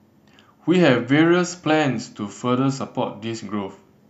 we have various plans to further support this growth